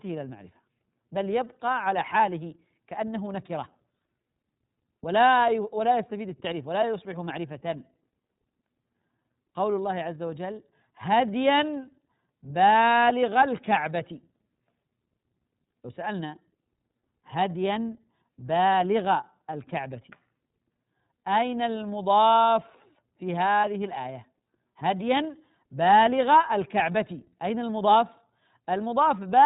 الى المعرفه بل يبقى على حاله كانه نكره ولا ولا يستفيد التعريف ولا يصبح معرفه قول الله عز وجل هديا بالغ الكعبه لو سالنا هديا بالغ الكعبه اين المضاف في هذه الايه هديا بالغ الكعبة أين المضاف؟ المضاف